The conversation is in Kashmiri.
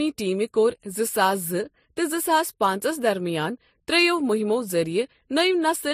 ٹیٖمہِ کوٚر زٕ ساس زٕ تہٕ زٕ ساس پانٛژَس درمیان ترٛٮ۪و مُہِِمَو ذٔریعہٕ نٔوۍ نسل